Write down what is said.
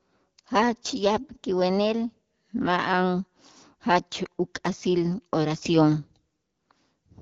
jach yaab' kiwenel ma'an jach uk'asil oración.